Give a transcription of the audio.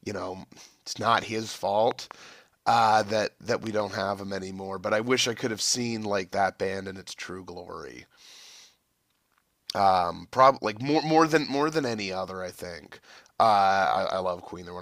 You know, it's not his fault uh, that that we don't have him anymore. But I wish I could have seen like that band in its true glory. Um, prob like more more than more than any other. I think. Uh, I, I love Queen. They're one